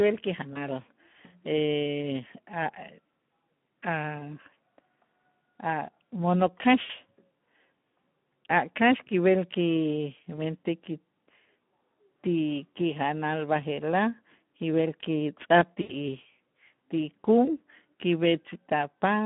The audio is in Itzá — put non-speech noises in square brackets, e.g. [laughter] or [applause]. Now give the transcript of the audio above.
kib'el kijanal [hesitation] a' [hesitation] a' mo'nok kax a' kax kib'el kimentik ti kijanal b'aje'laj, kib'el kitz'aj ti y ti kum, kib'el si ta' p'ak